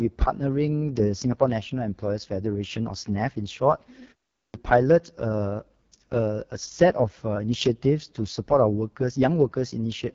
we're partnering the Singapore National Employers Federation, or SNEF in short, pilot a uh, a, a set of uh, initiatives to support our workers, young workers, initi-